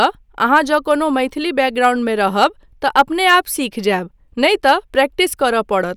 अहाँ जँ कोनो मैथिली बैकग्राउण्ड मे रहब तँ अपनेआप सीख जायब नहि तँ प्रैक्टिस करय पड़त।